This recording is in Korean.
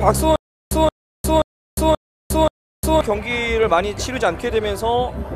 박수 경기를 많이 치르지 않게 되면서